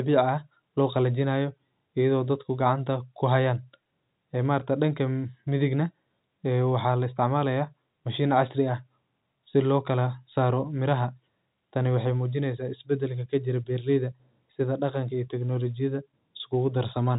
caada loo qallajinayo iyo dadku gacanta ku hayaan. Ee maarta dhanka midigna ee waxa la isticmaalaya mashiino casri ah si loo kala saaro miraha. Tani waxay muujinaysa isbedelka ka jira Beerliida sida dhaqanka iyo tignolajiyadda sugug darasamaan.